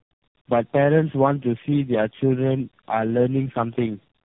but parents want to see their children are learning something